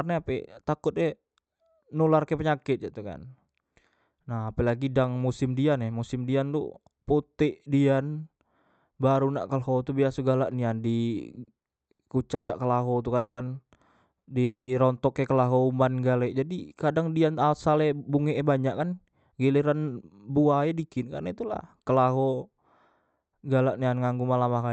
karne ape takot e nularke penyaket cak tu kan nah apelagi dang mosem dian e mosem dian tu potek dian baru nak kleho tu biaso galak nian di kucak klaho tu kan di rontok e klaho umban galek jadi kadang dian asale bungeke banyak kan geleran buahe dikit karne itulah klaho galak nian nganggu malam ahay